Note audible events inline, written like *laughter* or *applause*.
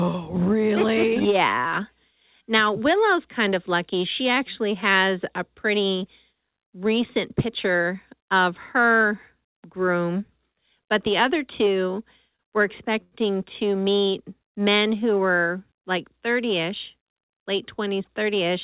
really? *laughs* yeah. Now, Willow's kind of lucky. She actually has a pretty recent picture of her groom, but the other two were expecting to meet men who were like 30 ish, late 20s, 30 ish,